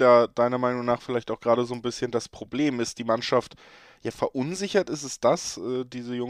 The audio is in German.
da deiner Meinung nach vielleicht auch gerade so ein bisschen das Problem? Ist die Mannschaft ja verunsichert? Ist es das, äh, diese junge